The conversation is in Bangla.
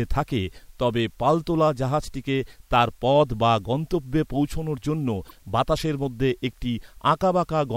থাকে, তবে পালতোলা জাহাজটিকে তার পথ বা গন্তব্যে পৌঁছানোর জন্য বাতাসের মধ্যে একটি আঁকাবাঁকা